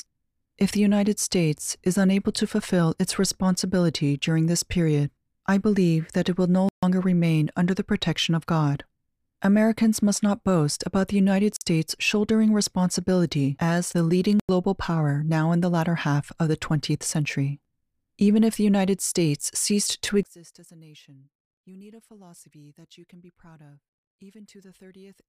If the United States is unable to fulfill its responsibility during this period, I believe that it will no longer remain under the protection of God. Americans must not boast about the United States shouldering responsibility as the leading global power now in the latter half of the 20th century. Even if the United States ceased to exist as a nation, you need a philosophy that you can be proud of, even to the 30th